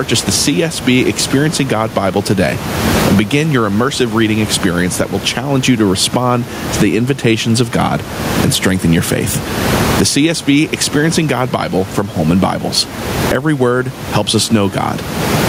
purchase the CSB Experiencing God Bible today and begin your immersive reading experience that will challenge you to respond to the invitations of God and strengthen your faith. The CSB Experiencing God Bible from Holman Bibles. Every word helps us know God.